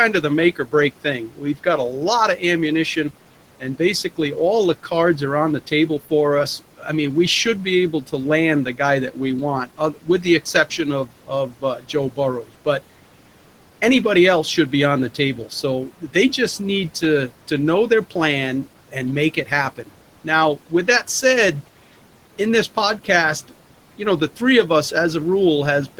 kind of the make or break thing. We've got a lot of ammunition, and basically all the cards are on the table for us. I mean, we should be able to land the guy that we want, uh, with the exception of of uh, Joe Burrows. But anybody else should be on the table. So they just need to to know their plan and make it happen. Now, with that said, in this podcast, you know, the three of us as a rule has